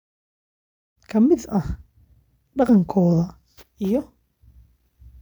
qayb ka mid ah dhaqankooda iyo